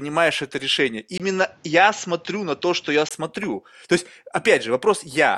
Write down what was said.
принимаешь это решение. Именно я смотрю на то, что я смотрю. То есть, опять же, вопрос «я».